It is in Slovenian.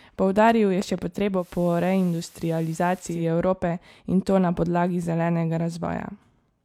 Poudaril je še potrebo po reindustrializaciji Evrope in to na podlagi zelenega razvoja.